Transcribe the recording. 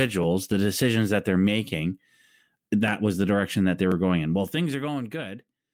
individuals, the decisions that they're making, that was the direction that they were going in. Well, things are going good,